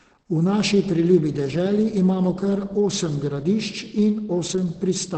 V naši preljubi deželi imamo kar osem Gradišč in osem Pristav.